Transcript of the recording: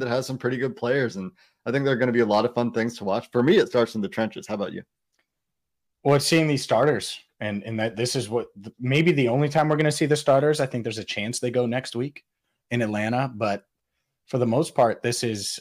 that has some pretty good players. And I think there are going to be a lot of fun things to watch. For me, it starts in the trenches. How about you? Well, it's seeing these starters, and and that this is what maybe the only time we're going to see the starters. I think there's a chance they go next week in Atlanta, but for the most part, this is